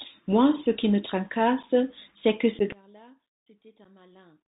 Moi, ce qui me tracasse, c’est que ce gars-là, c’était un malin,